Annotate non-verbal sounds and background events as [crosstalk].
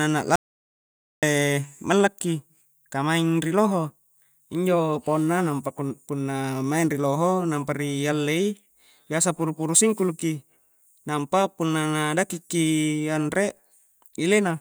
na angngalle mallaki ka maing riloho, injo paonna nampa punna maing riloho nampa ri allei biasa puru-puru singkuluki nampa punna na [unintelligible] anre ile na